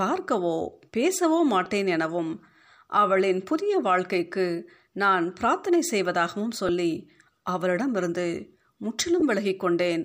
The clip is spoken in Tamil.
பார்க்கவோ பேசவோ மாட்டேன் எனவும் அவளின் புதிய வாழ்க்கைக்கு நான் பிரார்த்தனை செய்வதாகவும் சொல்லி அவளிடமிருந்து முற்றிலும் கொண்டேன்